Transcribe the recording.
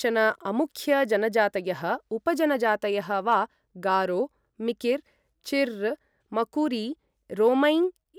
अमुख्य जनजातयः उपजनजातयः वा गारो, मिकिर्, चिर्र्, मकुरी, रोंमै